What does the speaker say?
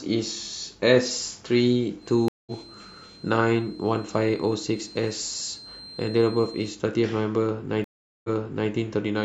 IS S three two nine one five O six S and Date of birth IS thirtieth November nineteen thirty